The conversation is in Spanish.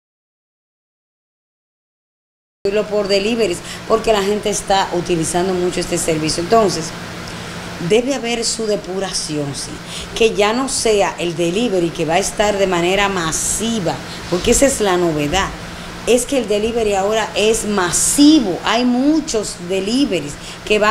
sustituirlo por deliveries, porque la gente está utilizando mucho este servicio. Entonces, debe haber su depuración, sí. Que ya no sea el delivery que va a estar de manera masiva, porque esa es la novedad. Es que el delivery ahora es masivo. Hay muchos deliveries que van